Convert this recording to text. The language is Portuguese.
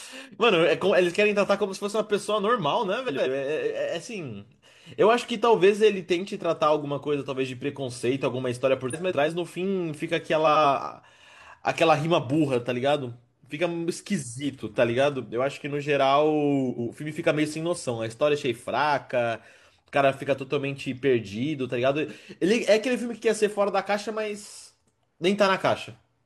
Mano, é como- eles querem tratar como se fosse uma pessoa normal, né, velho? É, é- é é assim. Eu acho que talvez ele tente tratar alguma coisa, talvez de preconceito, alguma história por trás, mas no fim fica aquela. aquela rima burra, tá ligado? Fica esquisito, tá ligado? Eu acho que no geral o filme fica meio sem noção. A história achei fraca, o cara fica totalmente perdido, tá ligado? Ele é aquele filme que quer ser fora da caixa, mas nem tá na caixa.